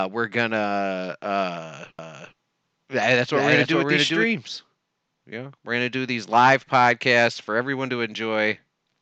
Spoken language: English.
we're going to, uh, that's what we're going to do with these streams. Yeah. We're going to do these live podcasts for everyone to enjoy